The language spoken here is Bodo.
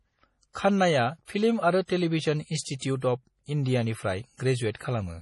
खान्नाया फिल्म आरो टेलीभिजन इंस्टीट्यूट अफ इंडियानिफ्राय ग्रेजुवेट खालामो।